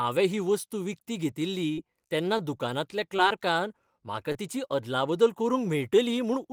हांवें ही वस्तू विकती घेतिल्ली तेन्ना दुकानांतल्या क्लार्कान म्हाका तिची अदलाबदल करूंक मेळटली म्हूण